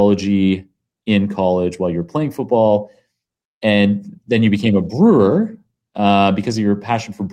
sociology in college while you were playing football, and then you became a brewer uh, because of your passion for